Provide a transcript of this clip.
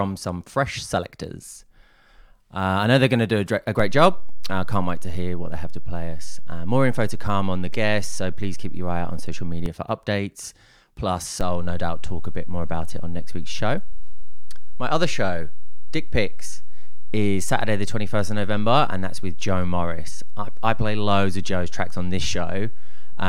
from some fresh selectors. Uh, I know they're going to do a, dra- a great job, I can't wait to hear what they have to play us. Uh, more info to come on the guests, so please keep your eye out on social media for updates. Plus, I'll no doubt talk a bit more about it on next week's show. My other show, Dick Picks, is Saturday, the 21st of November, and that's with Joe Morris. I, I play loads of Joe's tracks on this show.